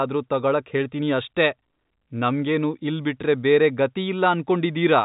ಎಲ್ಲಾದ್ರೂ ತಗೊಳಕ್ ಹೇಳ್ತೀನಿ ಅಷ್ಟೇ.. ನಮ್ಗೇನು ಇಲ್ಬಿಟ್ರೆ ಬೇರೆ ಗತಿ ಇಲ್ಲ ಅನ್ಕೊಂಡಿದೀರಾ?!